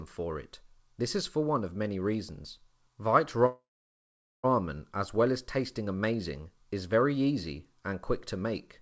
for it. This is for one of many reasons. Vite Ramen, as well as tasting amazing, is very easy and quick to make.